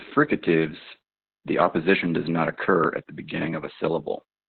fricatives, the opposition does not occur at the beginning of a syllable.